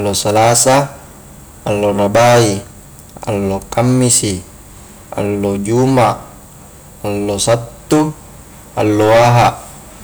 allo salasa allo arabai allo kammisi allo juma' allo sattu allo aha'